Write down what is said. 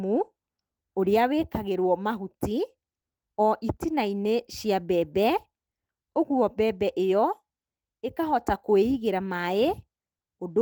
ũrĩa wĩkagĩrwo mahuti o itina-inĩ cia mbembe, ũguo mbembe ĩyo, ĩkahota kũĩigĩra maaĩ, ũndũ